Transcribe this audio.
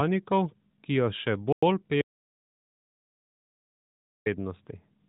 dejavnikov, ki jo še bolj vrednosti.